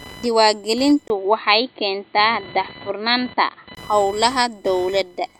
Diiwaangelintu waxay keentaa daahfurnaanta hawlaha dawladda.